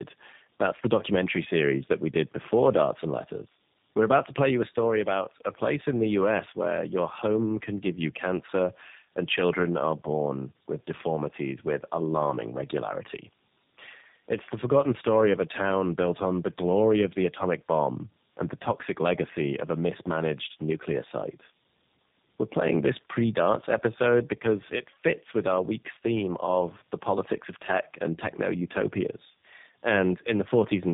That's the documentary series that we did before Darts and Letters. We're about to play you a story about a place in the US where your home can give you cancer and children are born with deformities with alarming regularity. It's the forgotten story of a town built on the glory of the atomic bomb and the toxic legacy of a mismanaged nuclear site. We're playing this pre darts episode because it fits with our week's theme of the politics of tech and techno utopias. And in the 40s and